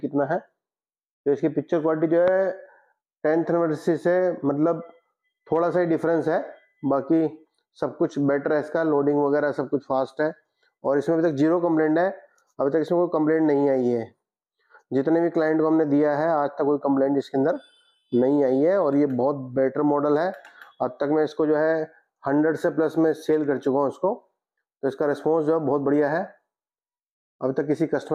कितना है तो इसकी पिक्चर क्वालिटी जो है टेंथ यूनिवर्सिटी से मतलब थोड़ा सा ही डिफरेंस है बाकी सब कुछ बेटर है इसका लोडिंग वगैरह सब कुछ फास्ट है और इसमें अभी तक जीरो कंप्लेंट है अभी तक इसमें कोई कंप्लेंट नहीं आई है जितने भी क्लाइंट को हमने दिया है आज तक कोई कंप्लेंट इसके अंदर नहीं आई है और ये बहुत बेटर मॉडल है अब तक मैं इसको जो है हंड्रेड से प्लस में सेल कर चुका हूँ उसको तो इसका रिस्पॉन्स जो है बहुत बढ़िया है अभी तक किसी कस्टमर